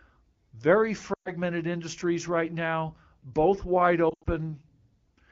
very fragmented industries right now, both wide open.